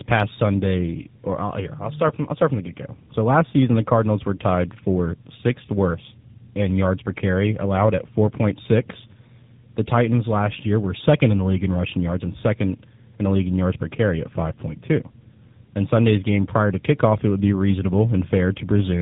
past Sunday, or I'll, here I'll start from I'll start from the get go. So last season the Cardinals were tied for sixth worst in yards per carry allowed at 4.6. The Titans last year were second in the league in rushing yards and second in the league in yards per carry at 5.2 and Sunday's game prior to kickoff, it would be reasonable and fair to presume